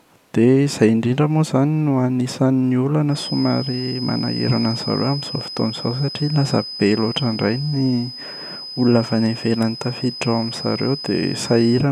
Dia izay indrindra moa izany no anisan’ny olana somary manahirana an’izareo amin’izao fotoana izao satria lasa be loatra indray ny olona avy any ivelany tafiditra ao amin’izareo dia sahirana